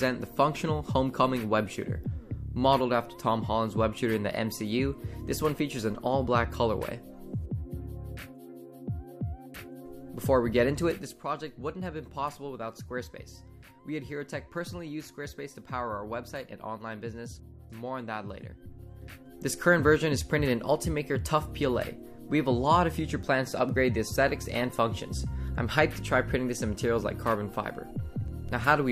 present the functional Homecoming web shooter. Modeled after Tom Holland's web shooter in the MCU, this one features an all black colorway. Before we get into it, this project wouldn't have been possible without Squarespace. We at Hero Tech personally use Squarespace to power our website and online business, more on that later. This current version is printed in Ultimaker Tough PLA. We have a lot of future plans to upgrade the aesthetics and functions. I'm hyped to try printing this in materials like carbon fiber. Now how do we